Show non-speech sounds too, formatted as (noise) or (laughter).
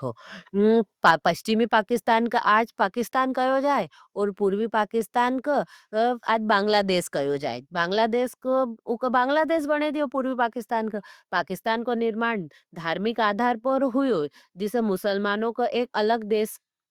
थो। (hesitation) पश्चिमी पाकिस्तान को आज पाकिस्तान कहो जाएं, और पूर्वी पाकिस्तान को आज बांग्लादेश कहो जाए। बांग्लादेश को उका बांग्लादेश बने दियो पूर्वी पाकिस्तान को। पाकिस्तान को निर्माण धार्मिक आधार पर हुयो। जी से मुसल्मानों को एक अलग देश